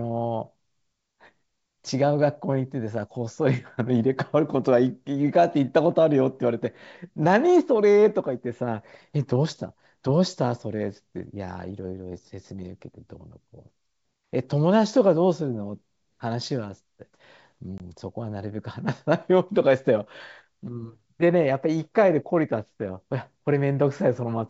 の、違う学校に行っててさ、こっそりあの入れ替わることがいいかって言ったことあるよって言われて、何それとか言ってさ、え、どうしたどうしたそれつって、いやー、いろいろ説明受けてどうのこう。え、友達とかどうするの話はつって、うん、そこはなるべく話さないようにとか言ってたよ。うん。でね、やっぱり一回で懲りたっつったよ。これめんどくさい、そのまま